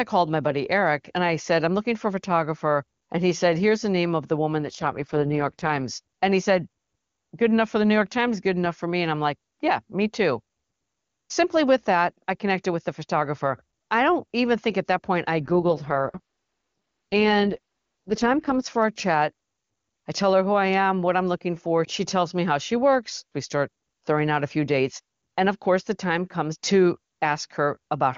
I called my buddy Eric and I said, I'm looking for a photographer. And he said, Here's the name of the woman that shot me for the New York Times. And he said, Good enough for the New York Times, good enough for me. And I'm like, Yeah, me too. Simply with that, I connected with the photographer. I don't even think at that point I Googled her. And the time comes for our chat. I tell her who I am, what I'm looking for. She tells me how she works. We start throwing out a few dates. And of course, the time comes to ask her about